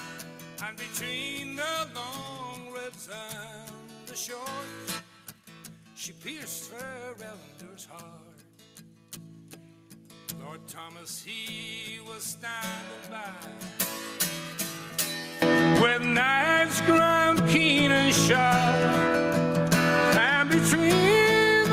and between the long ribs and the short she pierced her Ellender's heart. Lord Thomas, he was standing by with knives ground keen and sharp, and between the